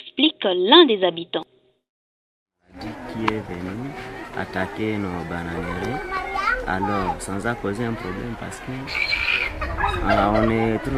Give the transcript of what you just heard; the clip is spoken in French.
l'explique l'un des habitants. Qui est venu attaquer nos bananeraies, alors sans causer un problème parce que alors, on ne trouve